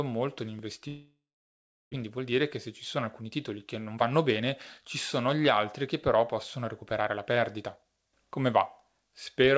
molto l'investimento, quindi vuol dire che se ci sono alcuni titoli che non vanno bene, ci sono gli altri che però possono recuperare la perdita perdita. Come va? Spero